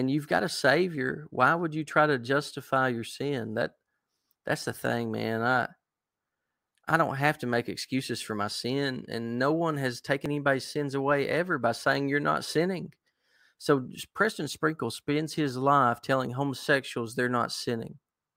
you've got a savior. Why would you try to justify your sin? That that's the thing, man. I I don't have to make excuses for my sin, and no one has taken anybody's sins away ever by saying you're not sinning. So Preston Sprinkle spends his life telling homosexuals they're not sinning.